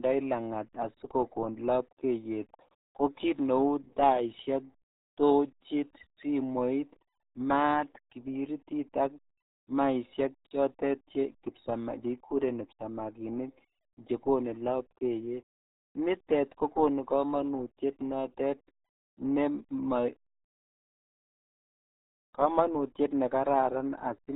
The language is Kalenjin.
langat asikokon lobkeyet ko kiit neuu taishek, tochit, simoit, maat, kipiritit ak maishek chotet kikuren kipsamakinik chekonu lobkeyet, nitet kokonu komonutiet notet nemo, komonutiet nekararan